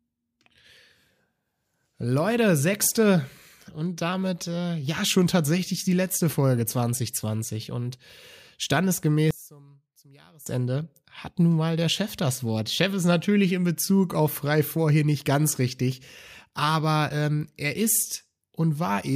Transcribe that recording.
Leute, sechste und damit äh, ja schon tatsächlich die letzte Folge 2020 und standesgemäß zum, zum Jahresende hat nun mal der Chef das Wort. Chef ist natürlich in Bezug auf frei vor hier nicht ganz richtig, aber ähm, er ist und war